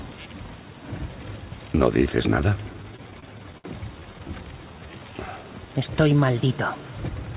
¿No dices nada? Estoy maldito.